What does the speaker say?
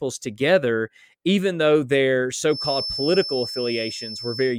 together, even though their so called political affiliations were very